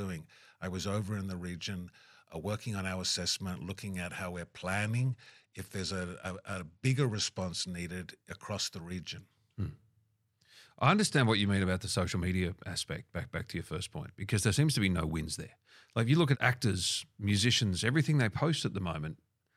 doing. I was over in the region working on our assessment, looking at how we're planning, if there's a, a, a bigger response needed across the region. Hmm. I understand what you mean about the social media aspect, back, back to your first point, because there seems to be no wins there. Like you look at actors, musicians, everything they post at the moment,